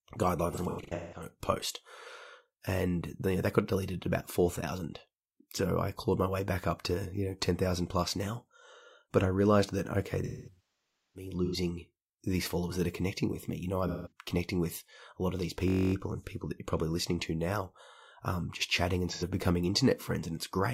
guidelines on what you can and can't post and you know, that got deleted at about 4,000. So I clawed my way back up to, you know, 10,000 plus now. But I realized that, okay, there's a big risk of me losing these followers that are connecting with me. You know, connecting with a lot of these people and people that you're probably listening to now, um, just chatting and of becoming internet friends, and it's great.